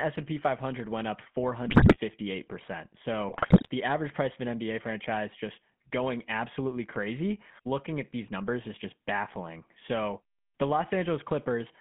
S&P 500 went up 458%. So, the average price of an NBA franchise just going absolutely crazy. Looking at these numbers is just baffling. So, the Los Angeles Clippers